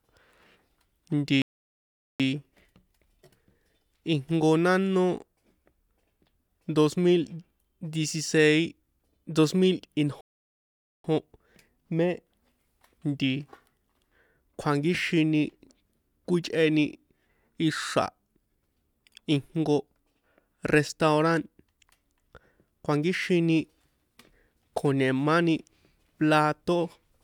Nti ijnko nánó dosmil dieciséis dosmil injo mé kjuankíxini kjuíchꞌeni ixra̱ ijnko restauran kjuankíxini kjo̱ni̱mani plato